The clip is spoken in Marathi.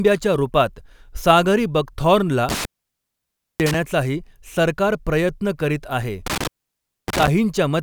रूपात 'सागरी बकथॉर्न'ला देण्याचाही सरकार प्रयत्न करीत आहे, काहींच्या